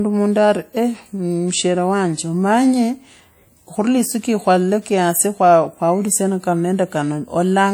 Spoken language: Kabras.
mundu ai mushare wanje manyi khurela usiku ya kwalekeye hari kwa uririsane kano and kano olaanga